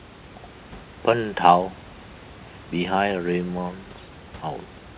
Png Tao behind Ramon's house